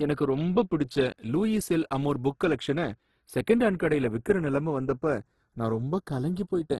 எனக்கு ரொம்ப பிடிச்ச லூயிஸ் எல்' அமோர் புக் கலெக்ஷனை செகண்ட் ஹேண்ட்கடையில விக்கிற நிலைமை வந்தப்ப நான் ரொம்ப கலங்கி போயிட்டேன்.